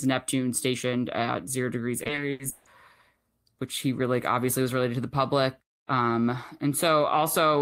Neptune stationed at zero degrees Aries, which he really like, obviously was related to the public. Um, and so also